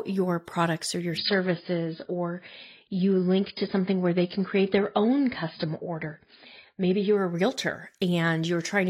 your products or your services or you link to something where they can create their own custom order. Maybe you're a realtor and you're trying to